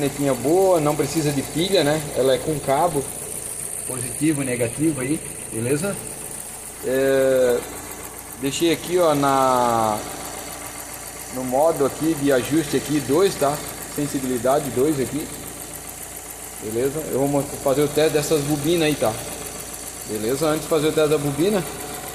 canetinha boa, não precisa de pilha, né? Ela é com cabo, positivo, negativo aí, beleza? É, deixei aqui, ó, na no modo aqui de ajuste aqui 2, tá? Sensibilidade 2 aqui Beleza? Eu vou fazer o teste dessas bobinas aí, tá? Beleza? Antes de fazer o teste da bobina,